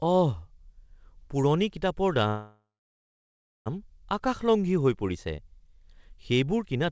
অহ! পুৰণি কিতাপৰ দাম আকাশলংঘী হৈ পৰিছে। সেইবোৰ কিনাটো